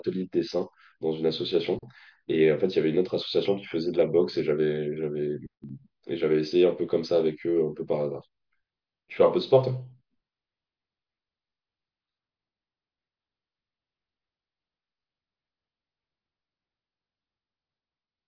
atelier de dessin dans une association. Et en fait, il y avait une autre association qui faisait de la boxe et j'avais, j'avais, et j'avais essayé un peu comme ça avec eux, un peu par hasard. Tu fais un peu de sport, toi?